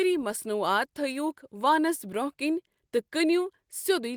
مَصنوٗعاتٕ تھٔویٛوٗكھ وانَس برونہہ کنہ تہٕ كٕنِو سیودٕے